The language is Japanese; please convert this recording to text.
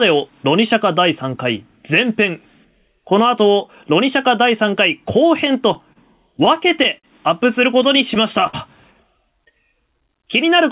でをロニシャカ第3回前編、この後をロニシャカ第3回後編と分けてアップすることにしました。気になる